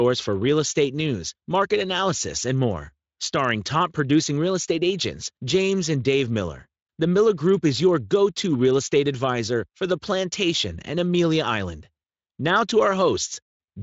source for real estate news, market analysis, and more. Starring top producing real estate agents, James and Dave Miller. The Miller Group is your go to real estate advisor for the plantation and Amelia Island. Now to our hosts,